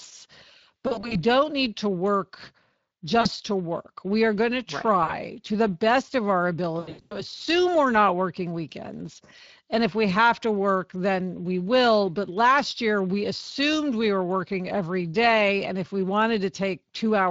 But we don't need to work just to work. We are going to try right. to the best of our ability to assume we're not working weekends. And if we have to work, then we will. But last year, we assumed we were working every day. And if we wanted to take two